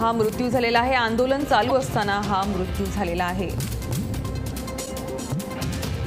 हा मृत्यू झालेला आहे आंदोलन चालू असताना हा मृत्यू झालेला आहे